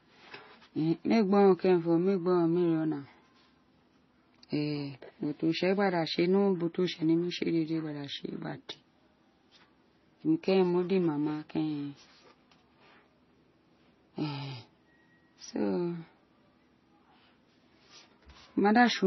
éè gbo urun mi a ri ona ēè utbo tr oritse gba da tsl éè tr oritse ne mr tsl ēé gba da tse dede emr keren mo dr ma ma ren emr ma da